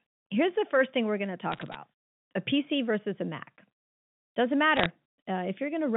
here's the first thing we're going to talk about a PC versus a Mac. Doesn't matter. Uh, if you're going to